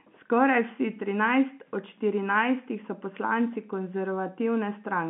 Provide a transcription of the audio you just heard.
Skoraj vsi, trinajst od štirinajstih, so poslanci konservativne stranke.